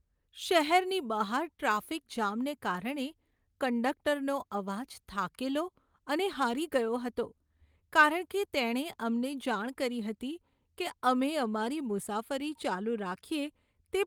શહેરની બહાર ટ્રાફિક જામને કારણે કંડકટરનો અવાજ થાકેલો અને હારી ગયો હતો કારણ કે તેણે અમને જાણ કરી હતી કે અમે અમારી મુસાફરી ચાલુ રાખીએ તે